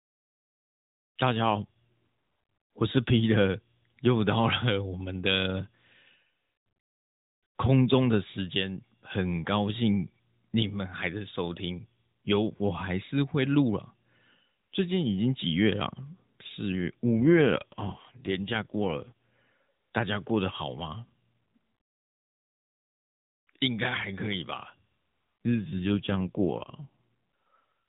大家好，我是 Peter，又到了我们的空中的时间，很高兴你们还在收听，有我还是会录了。最近已经几月了，四月、五月了哦，年假过了，大家过得好吗？应该还可以吧，日子就这样过啊，